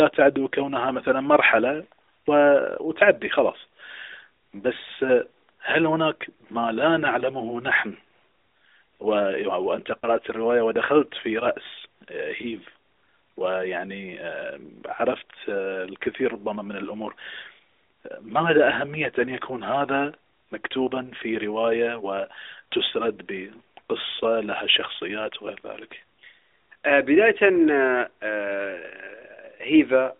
لا تعدو كونها مثلا مرحلة وتعدي خلاص بس هل هناك ما لا نعلمه نحن وأنت قرأت الرواية ودخلت في رأس آه، هيف ويعني آه، عرفت آه، الكثير ربما من الأمور ما مدى أهمية أن يكون هذا مكتوبا في رواية وتسرد بقصة لها شخصيات وغير ذلك آه، بدايه آه، هيفا